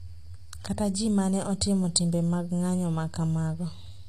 kata ji ma ne otimo timbe mag ng’anjo ma kamago